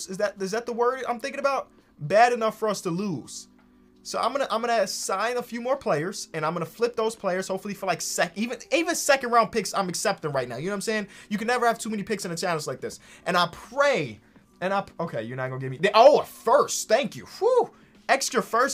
Is that is that the word I'm thinking about? Bad enough for us to lose. So I'm gonna I'm gonna sign a few more players, and I'm gonna flip those players. Hopefully for like sec even even second round picks I'm accepting right now. You know what I'm saying? You can never have too many picks in a challenge like this. And I pray, and I okay, you're not gonna give me the oh a first. Thank you. Whew. Extra first